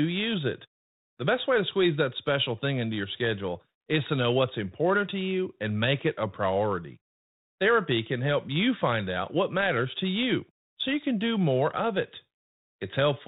use it? The best way to squeeze that special thing into your schedule is to know what's important to you and make it a priority. Therapy can help you find out what matters to you so you can do more of it. It's helpful